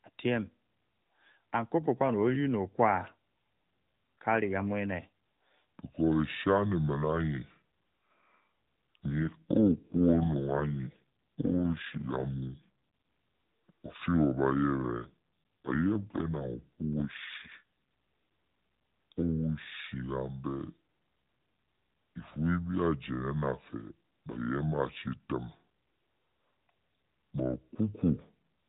Tem and cocoa con tode le oo nka te kamune because ashane we man ani okwa onganye oshi kamu okpo he bauyep eh ba yep mhe na ekua oshie nefu ne bu azei nen ape bauye bachi tenmp but cocoa